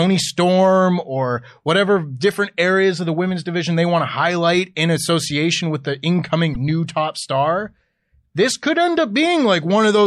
Toni Storm or whatever different areas of the women's division they want to highlight in association with the incoming new top star, this could end up being like one of those